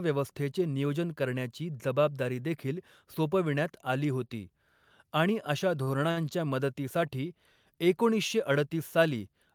अर्थव्यवस्थेचे नियोजन करण्याची जबाबदारी देखील सोपविण्यात आली होती आणि अशा धोरणांच्या मदतीसाठी एकोणीसशे अडतीस साली